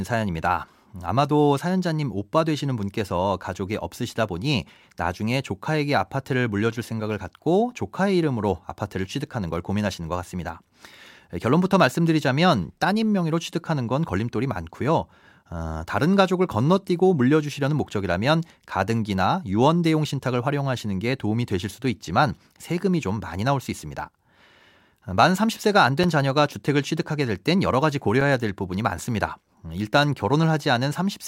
사연입니다. 아마도 사연자님 오빠 되시는 분께서 가족이 없으시다 보니 나중에 조카에게 아파트를 물려줄 생각을 갖고 조카의 이름으로 아파트를 취득하는 걸 고민하시는 것 같습니다. 예, 결론부터 말씀드리자면 따님 명의로 취득하는 건 걸림돌이 많고요. 어, 다른 가족을 건너뛰고 물려주시려는 목적이라면 가등기나 유언 대용 신탁을 활용하시는 게 도움이 되실 수도 있지만 세금이 좀 많이 나올 수 있습니다. 만 30세가 안 된 자녀가 주택을 취득하게 될 땐 여러 가지 고려해야 될 부분이 많습니다. 일단 결혼을 하지 않은 30세